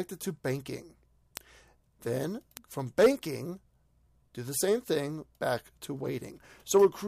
it to banking. Then from banking, do the same thing back to waiting. So we're